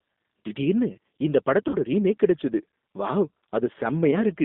திடீர்னு இந்தப் படத்தோட ரீமேக் கிடைச்சது. வாவ், அது செம்மயா இருக்கு